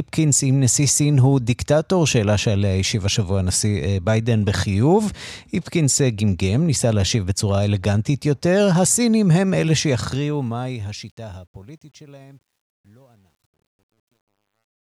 היפקינס אם נשיא סין הוא דיקטטור, שאלה שעליה השיב השבוע הנשיא ביידן בחיוב. היפקינס גמגם, ניסה להשיב בצורה אלגנטית יותר. הסינים הם אלה שיכריעו מהי השיטה הפוליטית שלהם. שלהם, לא אנחנו. התבטאות שעוררה